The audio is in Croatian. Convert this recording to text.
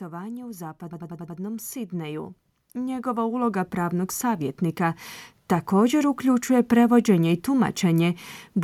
savjetovanje u zapadnom Sidneju. Njegova uloga pravnog savjetnika također uključuje prevođenje i tumačenje,